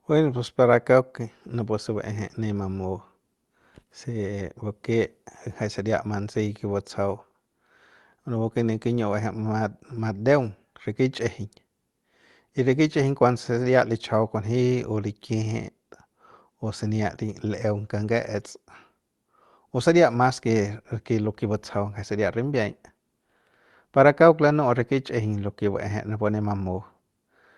Buen pues para kauk napuse vaeje ne mamu se bake jay saria mantsi ke batsajau napu kiñiu'u kiñiu'u ma madeung re kich'ijiñ y re kich'ijiñ kuanse saria lichajau kunji o liki'ijit o sani leung kange'ets o saria mas ke re o lo ke batsajau jay saria rimbiay para kauk lanu'u re kichijiñ lo ke vaeje napu ne mamu